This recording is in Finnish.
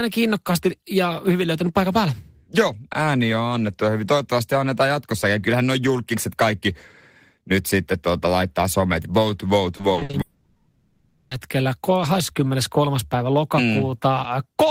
ainakin innokkaasti ja hyvin löytänyt paikan päälle. Joo, ääni on annettu ja hyvin. Toivottavasti annetaan jatkossa. Ja kyllähän nuo julkikset kaikki nyt sitten tuota, laittaa somet. Vote, vote, vote, Eli hetkellä 23. päivä lokakuuta, mm.